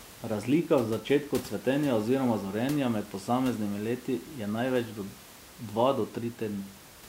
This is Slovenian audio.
Razlika v začetku cvetenja oziroma zorenja med posameznimi leti je največ dva do tri tedne.